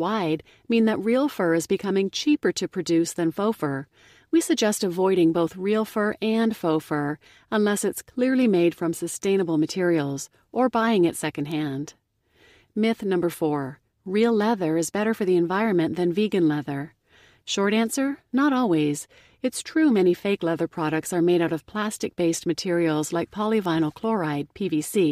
worldwide mean that real fur is becoming cheaper to produce than faux fur we suggest avoiding both real fur and faux fur unless it's clearly made from sustainable materials or buying it secondhand. Myth number four real leather is better for the environment than vegan leather. Short answer not always. It's true many fake leather products are made out of plastic based materials like polyvinyl chloride, PVC,